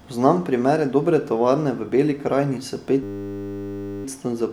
Poznam primer dobre tovarne v Beli krajini s petsto